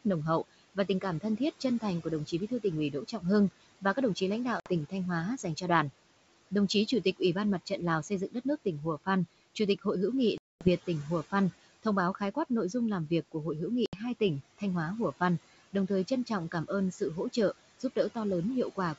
nồng hậu và tình cảm thân thiết chân thành của đồng chí Bí thư tỉnh ủy Đỗ Trọng Hưng và các đồng chí lãnh đạo tỉnh Thanh Hóa dành cho đoàn. Đồng chí Chủ tịch Ủy ban Mặt trận Lào xây dựng đất nước tỉnh Hùa Phan, Chủ tịch Hội hữu nghị Việt tỉnh Hùa Phan thông báo khái quát nội dung làm việc của Hội hữu nghị hai tỉnh Thanh Hóa Hùa Phan, đồng thời trân trọng cảm ơn sự hỗ trợ, giúp đỡ to lớn hiệu quả